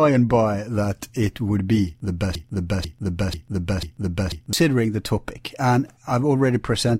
by and by that it would be the best considering the topic. And I've already presented